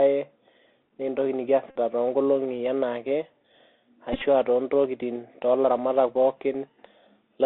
baye nee entoki nekiasita too nkoong'i enaa ake ashu aa too ntokitin too laramatak pookin